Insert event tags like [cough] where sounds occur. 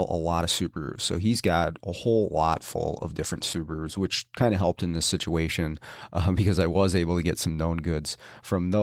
a lot of Subarus. So he's got a whole lot full of different Subarus, which kind of helped in this situation uh, [laughs] because I was able to get some known goods from